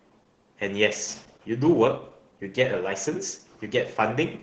and yes you do work you get a license you get funding